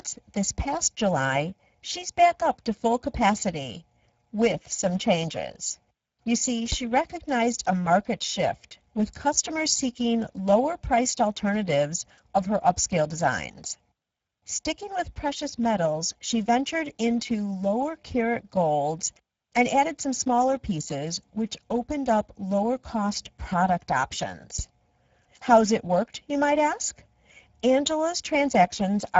this past July, she's back up to full capacity with some changes. You see, she recognized a market shift with customers seeking lower priced alternatives of her upscale designs. Sticking with precious metals, she ventured into lower carat golds and added some smaller pieces, which opened up lower cost product options. How's it worked, you might ask? Angela's transactions